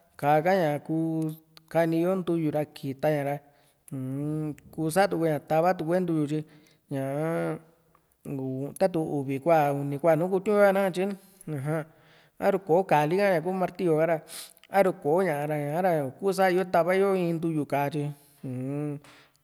ka´a ka ña kuu kaniyo ntuyu ra kitaña ra uu-n satukuña tava ña ntuyu tyi ña tatu ivi unim kuaa nu kutiu´n yo´a nakatye ni aja aru kó´o Kali ka ña kuu martillo ka´ra a´ru koña ra ña´ra ii kusayo tava yo iin ntuyu ka´a tyi uu- n